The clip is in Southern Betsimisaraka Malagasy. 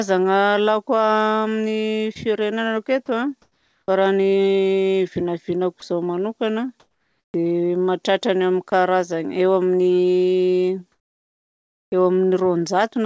karazana laoka amin'ny firenanako eto raha ny vinavinako zaho manokana dia mahatratra any amin'ny karazany eo amin'ny eo amin'ny roanjato